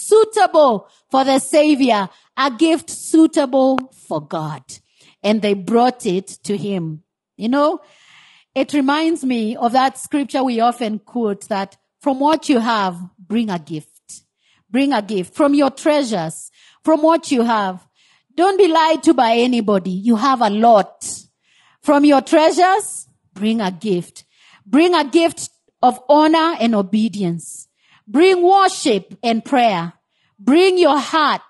suitable for the savior, a gift suitable for God. And they brought it to him. You know, it reminds me of that scripture we often quote that from what you have, bring a gift. Bring a gift from your treasures, from what you have. Don't be lied to by anybody. You have a lot. From your treasures, bring a gift. Bring a gift of honor and obedience. Bring worship and prayer. Bring your heart